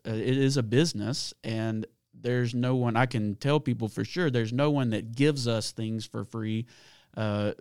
Uh, it is a business, and there's no one I can tell people for sure. There's no one that gives us things for free uh,